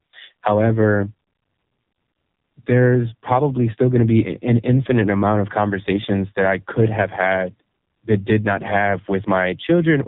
However, there's probably still going to be an infinite amount of conversations that I could have had it did not have with my children